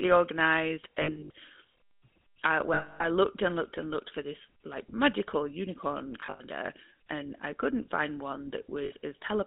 organized. And I, well, looked and looked and looked for this like magical unicorn calendar and I couldn't find one that was as